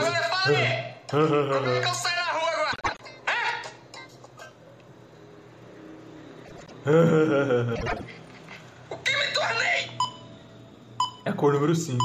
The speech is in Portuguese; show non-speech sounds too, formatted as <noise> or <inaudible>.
Telefone! É <laughs> Como é que eu saio na rua agora? Hã? <laughs> É a cor número 5.